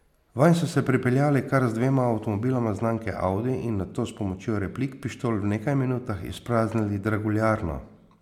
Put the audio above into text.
Vanj so se pripeljali kar z dvema avtomobiloma znamke Audi in nato s pomočjo replik pištol v nekaj minutah izpraznili draguljarno.